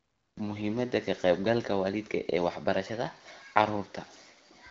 Muhiimadda Ka-qaybgalka Waalidka ee Waxbarashada Carruurta